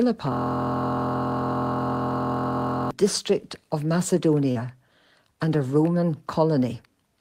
Philippi, district of Macedonia and a Roman colony.